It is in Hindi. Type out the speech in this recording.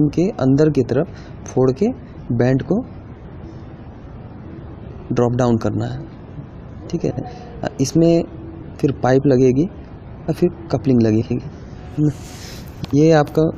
के अंदर की तरफ फोड़ के बैंड को ड्रॉप डाउन करना है ठीक है इसमें फिर पाइप लगेगी और फिर कपलिंग लगेगी है ना ये आपका